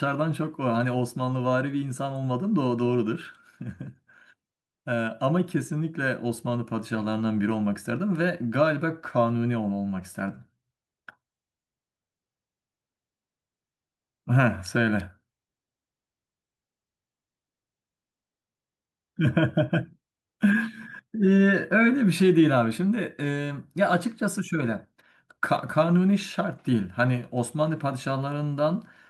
dışarıdan çok o, hani Osmanlıvari bir insan olmadım da o doğrudur. E, ama kesinlikle Osmanlı padişahlarından biri olmak isterdim ve galiba Kanuni ol- olmak isterdim. Heh, söyle. Ee, öyle bir şey değil abi. Şimdi e, ya açıkçası şöyle ka- kanuni şart değil. Hani Osmanlı padişahlarından